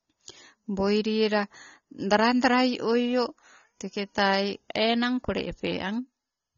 boili ela dara darai oio, teketai enang kole epe ang,